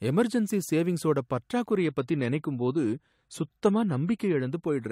Emergency சேவிங்ஸோட பற்றாக்குறைய பத்தி நனைக்கும்போது சுத்தமா நம்பிக்கை இழந்து போய்டுறேன்.